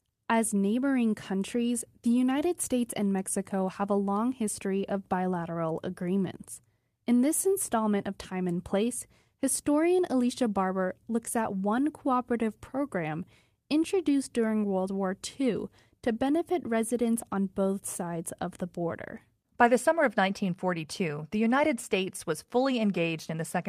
As neighboring countries, the United States and Mexico have a long history of bilateral agreements. In this installment of Time and Place, historian Alicia Barber looks at one cooperative program introduced during World War II to benefit residents on both sides of the border. By the summer of 1942, the United States was fully engaged in the Second